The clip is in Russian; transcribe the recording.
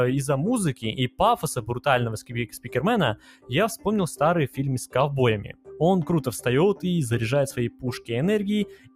из-за музыки и пафоса брутального спикермена я вспомнил старые фильмы с ковбоями. Он круто встает и заряжает свои пушки энергией,